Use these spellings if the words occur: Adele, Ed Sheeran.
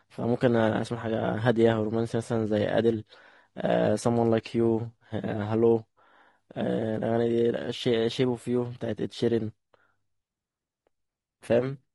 فممكن اسمع حاجه هاديه رومانسي مثلا زي ادل آه... someone like you آه... hello آه... الاغاني دي شي... shape of you بتاعت ed sheeran فاهم